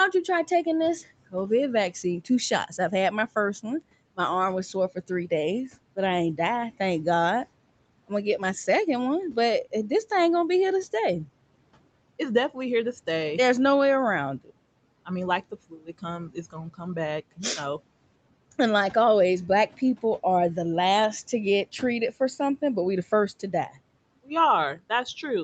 don't you try taking this COVID vaccine? Two shots. I've had my first one. My arm was sore for three days, but I ain't died. Thank God. I'm gonna get my second one, but this thing gonna be here to stay. It's definitely here to stay. There's no way around it. I mean, like the flu, it comes. It's gonna come back. You know. And like always, black people are the last to get treated for something, but we the first to die. We are. That's true.